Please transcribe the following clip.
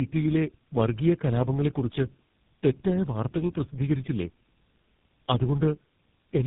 സിറ്റിയിലെ വർഗീയ കലാപങ്ങളെക്കുറിച്ച് തെറ്റായ വാർത്തകൾ പ്രസിദ്ധീകരിച്ചില്ലേ? അതുകൊണ്ട്